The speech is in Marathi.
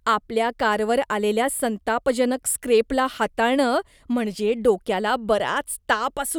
आपल्या कारवर आलेल्या संतापजनक स्क्रेपला हाताळणं म्हणजे डोक्याला बराच ताप असू